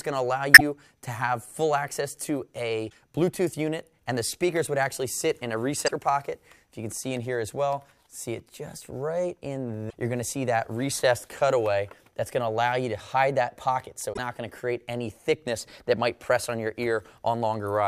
gonna allow you to have full access to a Bluetooth unit, and the speakers would actually sit in a recessed pocket. If you can see in here as well, see it just right in You're gonna see that recessed cutaway that's gonna allow you to hide that pocket so not gonna create any thickness that might press on your ear on longer